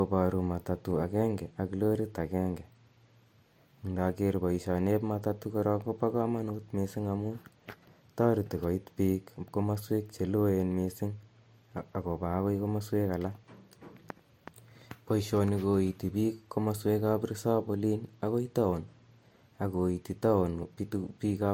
koparu matatu agenge ak lorit agenge. Inaker poishenep matatu ko pa kamanut missing' amu tareti koit pik komaswek che loen missing' ak kopa akoi komaswek alak. Poishoni koiti pik komaswek ap resop olin akoi taon ak koiti pikap